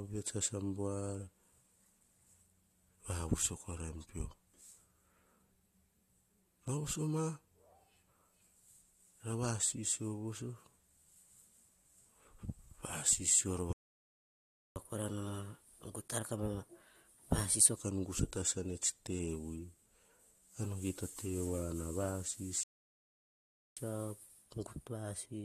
vets tsa asa a buar, vavui sakoraim pio. Nao vosoma, kara vasisio voso, vasisio rova gut ar ka baim vasisio, ka nugusa sasa a mia tsiti vui. Ano kita tevoana, vasisio gut vasisio,